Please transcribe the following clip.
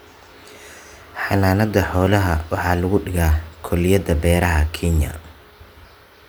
Xanaanada xoolaha waxaa lagu dhigaa kulliyadaha beeraha ee Kenya.